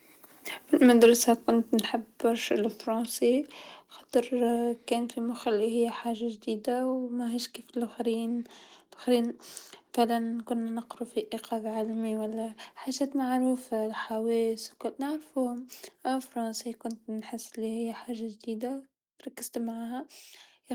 في مدرسه كنت نحب برشا الفرونسي خاطر كان في مخي لهيا حاجه جديدا و ماهيش كيف لوخرين، لوخرين مثلا كنا نقرو في إقاضه عالميه و لا حاجات معروفه، حواس الكل نعرفوهم، الفرونسي كنت نحس بلي هي حاجه جديدا ركزت معاها